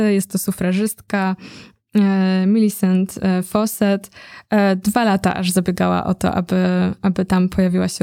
Jest to sufrażystka E, Millicent e, Fawcett e, dwa lata aż zabiegała o to, aby, aby tam pojawiła się